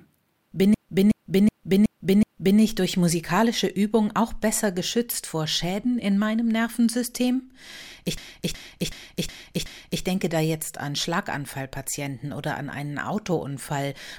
Bin ich durch musikalische Übung auch besser geschützt vor Schäden in meinem Nervensystem? Ich denke da jetzt an Schlaganfallpatienten oder an einen Autounfall,